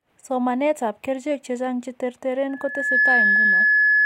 Somaneetap kerchek chechang' che terteren kotesetai ng'uno.